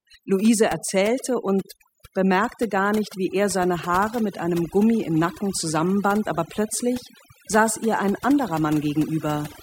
Luise erzählte und bemerkte gar nicht, wie er seine Haare mit einem Gummi im Nacken zusammenband, aber plötzlich saß ihr ein anderer Mann gegenüber,